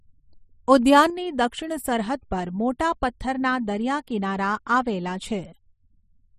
ઉદ્યાનની દક્ષિણ સરહદ પર મોટા પથ્થરના દરિયા કિનારા આવેલા છે.